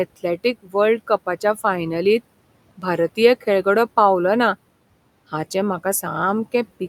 athletic world कपाच्या फायनलींत भारतीय खेळगडो पावलोना हाचें म्हाका सामकें